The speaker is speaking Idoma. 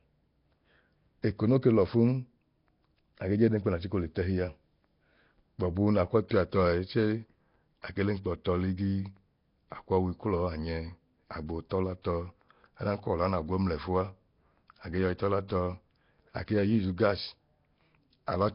eko no ke lọfun age jẹẹdeenkpọ na chiko le t'ẹhi aa gbọbu naa kwọi pia tọọ ẹẹ chẹẹ ake lẹnkpọ tọọ ligii akwọwui klọọ anyẹ agboo t'ọla tọọ ọdan ko w'ọla naa gwo mlẹfua age yọi t'ọla tọọ, ake yọi use ugas alọ